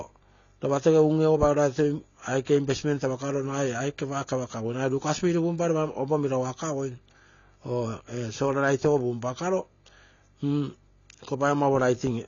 upei tege ungego egu tee investment apakaro nagai iucasmill punpagui or solar light ogo punpakaro ako paigomma